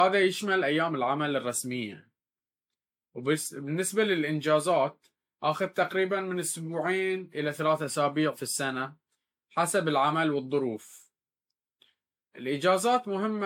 وهذا يشمل أيام العمل الرسمية. بالنسبة للإجازات، آخد تقريبًا من أسبوعين إلى ثلاثة أسابيع في السنة، حسب العمل والظروف. الإجازات مهمة